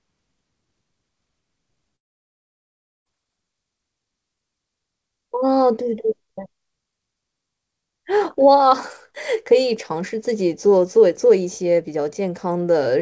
哦，对对哇，可以尝试自己做做做一些比较健康的，